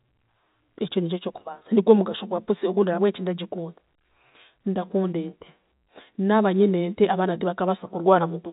Ekyo nikyo kyokubanza, nigwe mugasho gwa pusi ogundareeba ahabw'enki ndagikunda. Ndakunda ente, naaba nyine ente, abaana tibakaabaasa kurwara mutuku,